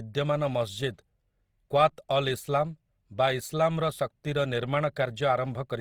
ବିଦ୍ୟମାନ ମସ୍‌ଜିଦ୍, କ୍ୱାତ୍ ଅଲ୍ ଇସ୍ଲାମ୍ ବା ଇସ୍ଲାମ୍‌ର ଶକ୍ତିର ନିର୍ମାଣ କାର୍ଯ୍ୟ ଆରମ୍ଭ